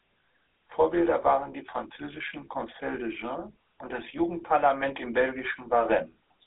Vorbilder waren die französischen „conseils des jeunes“ und das Jugendparlament im belgischen Waremme.